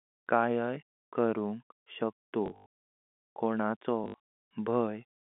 काया करुंग शकोव। कोणाचो भय